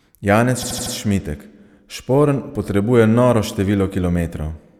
Janez Šmitek: "Šporn potrebuje noro število kilometrov.